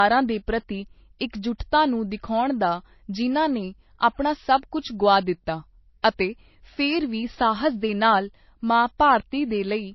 ਦੇ ਪ੍ਰਤੀ ਇਕਜੁੱਟਤਾ ਨੂੰ ਦਿਖਾਉਣ ਦਾ ਜਿਨ੍ਹਾਂ ਨੇ ਆਪਣਾ ਸਭ ਕੁਝ ਗੁਆ ਦਿੱਤਾ ਅਤੇ ਫਿਰ ਵੀ ਸਾਹਸ ਦੇ ਨਾਲ ਮਾਂ ਭਾਰਤੀ ਦੇ ਲਈ